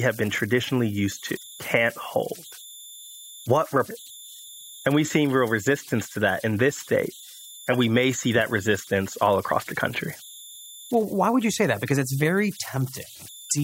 have been traditionally used to can't hold, what it? And we've seen real resistance to that in this state. And we may see that resistance all across the country. Well, why would you say that? Because it's very tempting see